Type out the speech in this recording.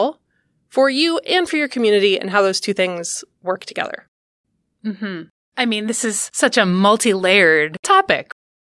for you and for your community and how those two things work together. Mm-hmm. I mean, this is such a multi layered topic.